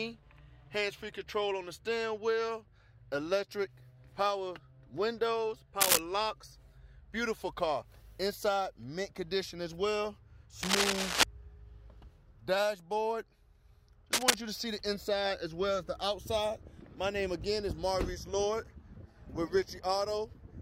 hands-free control on the steering wheel, electric power windows, power locks. Beautiful car. Inside, mint condition as well. Smooth dashboard. Just wanted you to see the inside as well as the outside. My name again is Maurice Lord with Ritchey Auto.